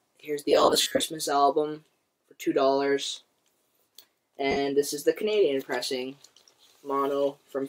here's the elvis christmas album for two dollars and this is the canadian pressing mono from